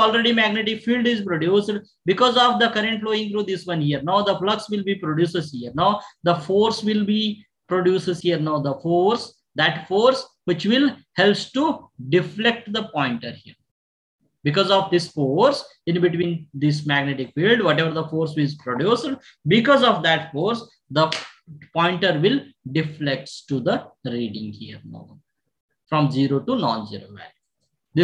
already magnetic field is produced because of the current flowing through this one here. Now the flux will be produced here. Now the force will be produced here. Now the force, that force which will helps to deflect the pointer here. Because of this force in between this magnetic field, whatever the force is produced, because of that force, the pointer will deflects to the reading here now from zero to non-zero value.